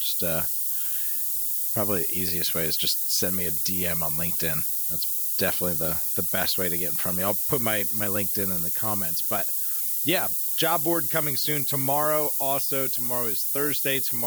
just uh, probably the easiest way is just send me a DM on LinkedIn. That's definitely the the best way to get in front of me. I'll put my my LinkedIn in the comments. But yeah, job board coming soon tomorrow. Also, tomorrow is Thursday. Tomorrow